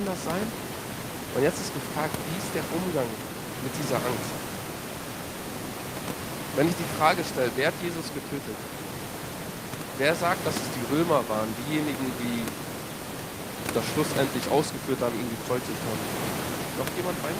das sein? Und jetzt ist gefragt, wie ist der Umgang mit dieser Angst? Wenn ich die Frage stelle, wer hat Jesus getötet? Wer sagt, dass es die Römer waren, diejenigen, die das schlussendlich ausgeführt haben, ihn gekreuzigt haben? Noch jemand bei